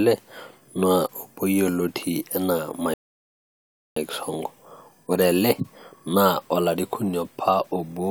ele naa obo yioloti anaa Mike sonko, ore ele naa olarikoni apa